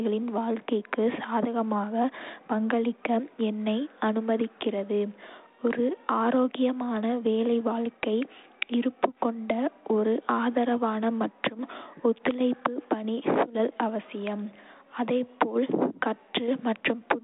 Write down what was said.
வாழ்க்கைக்கு சாதகமாக பங்களிக்க என்னை அனுமதிக்கிறது. ஒரு ஆரோக்கியமான வேலை-வாழ்க்கை இருப்பு கொண்ட ஒரு ஆதரவான மற்றும் ஒத்துழைப்பு பணி சூழல் அவசியம், அதே போல் கற்று மற்றும்